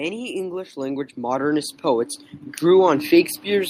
Many English-language Modernist poets drew on Shakespeare's